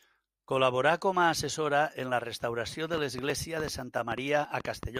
Col·laborà com a assessora en la restauració de l'església de Santa Maria a Castelló